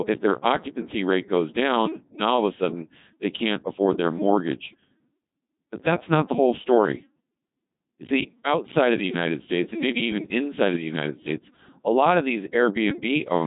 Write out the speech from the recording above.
if their occupancy rate goes down, now all of a sudden they can't afford their mortgage. But that's not the whole story. You see, outside of the United States and maybe even inside of the United States, a lot of these Airbnb